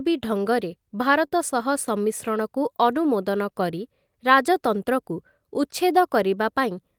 ଢଙ୍ଗରେ ଭାରତ ସହ ସମ୍ମିଶ୍ରଣକୁ ଅନୁମୋଦନ କରି ରାଜତନ୍ତ୍ରକୁ ଉଚ୍ଛେଦ କରିବା ପାଇଁ